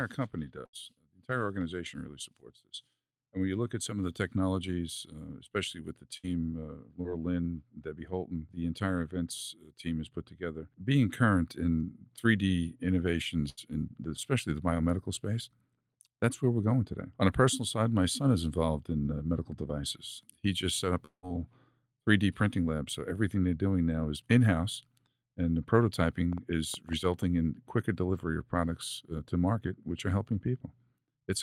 company does. The entire organization really supports this. And when you look at some of the technologies, uh, especially with the team, uh, Laurelyn, Debbie Holton, the entire events uh, team is put together. Being current in 3D innovations, in the, especially the biomedical space, that's where we're going today. On a personal side, my son is involved in uh, medical devices. He just set up whole 3D printing lab. So everything they're doing now is in house, and the prototyping is resulting in quicker delivery of products uh, to market, which are helping people. It's